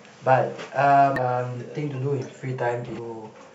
but uh um thing to do in free time to